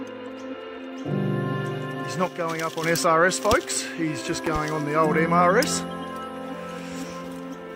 He's not going up on SRS, folks. He's just going on the old MRS.